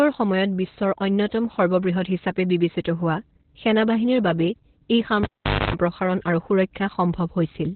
সময়ত বিশ্বৰ অন্যতম সৰ্ববৃহৎ হিচাপে বিবেচিত হোৱা সেনাবাহিনীৰ বাবেই এই সাম্ৰাজ্যৰ সম্প্ৰসাৰণ আৰু সুৰক্ষা সম্ভৱ হৈছিল।